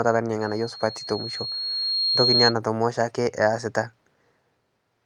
taata ninye irng'anayo supati te mwisho entoki ina natomoo oshaake easita